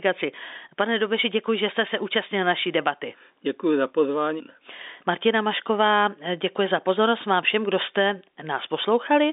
navigaci. Pane Dobeši, děkuji, že jste se účastnil naší debaty. Děkuji za pozvání. Martina Mašková, děkuji za pozornost vám všem, kdo jste nás poslouchali.